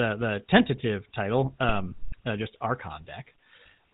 the the tentative title, um, uh, just Archon deck,